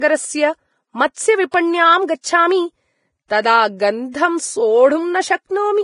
मत्स्यविपण्यां गच्छामि तदा गन्धं सोढुं न शक्नोमि।